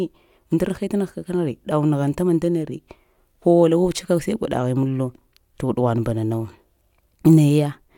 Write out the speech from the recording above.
unndarhe tə nəghka kana mee, ɗaŋw nəghanta mandana ree kowa wawutsaka sai gwaɗaghe mədlo to ɗughnvanb nana wo, naya ya